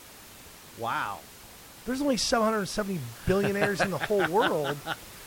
Wow. There's only 770 billionaires in the whole world.